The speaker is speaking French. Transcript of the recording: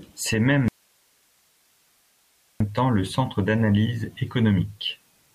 Ces mêmes même temps le Centre d'analyse économique.